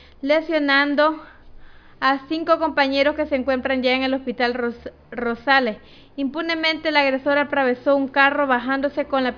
lesionando a cinco compañeros que se encuentran ya en el hospital Rosales. Impunemente el agresor atravesó un carro bajándose con la